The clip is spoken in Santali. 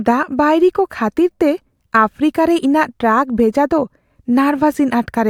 ᱫᱟᱜ ᱵᱟᱹᱭᱨᱤᱠᱚ ᱠᱷᱟᱹᱛᱤᱨᱛᱮ ᱟᱯᱷᱨᱤᱠᱟᱨᱮ ᱤᱧᱟᱹᱜ ᱴᱨᱟᱠ ᱵᱷᱮᱡᱟ ᱫᱚ ᱱᱟᱨᱵᱷᱟᱥᱤᱧ ᱟᱴᱠᱟᱨ